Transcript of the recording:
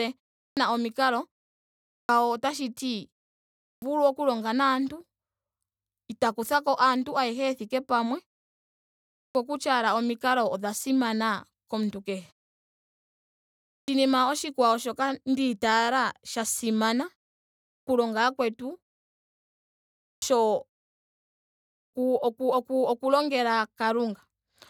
kena omikalo ngawo otashi ti ita vulu oku longa naantu. ita kutha ko aantu ayehe ye thike pamwe. Okokutya ashike omikalo odha simana komuntu kehe. oshinima oshikwawo shoka ndiitaala sha simana oku longa yakwetu osho oku- oku- oku okulongela kalunga.